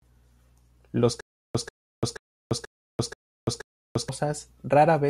Los corimbosas, rara vez